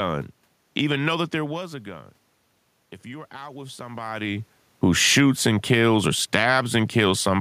gun, even know that there was a gun, if you're out with somebody who shoots and kills or stabs and kills